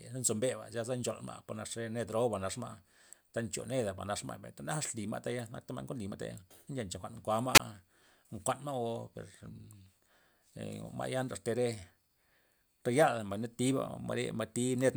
ndob mbeba zyasa nchol ma' po nax re ned roba nax ma,' ta ncho neda ba nax ma' benta jwa'na naxli ma'taya nak ma' kenkuan nly ma'taya, nchenta jwa'n nkuan o nkuan ma' o per ma'ya ee naxte ma' ya'la mbay na thib ma'te thib ned